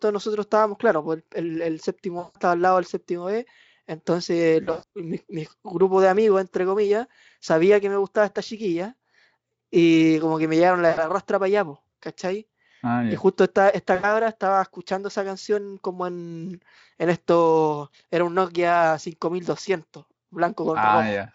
nosotros estábamos, claro, pues el, séptimo estaba al lado del séptimo B. Entonces, los, mi, grupo de amigos, entre comillas, sabía que me gustaba esta chiquilla. Y como que me llevaron la, rastra para allá, ¿cachai? Ah, y justo esta, esta cabra estaba escuchando esa canción como en, en esto, era un Nokia 5200, blanco con ah,